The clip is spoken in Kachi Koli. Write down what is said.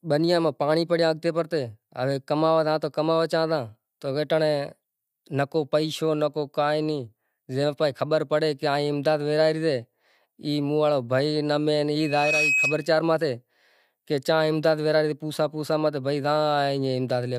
ہوں ماں رے مونہہ تو بھئی کائیں نیں بنڑے۔ سبھ کو پانجے مونہہ ہلشے تو اینا شوں کری شگے پوئے، تو ای حساب کتاب سے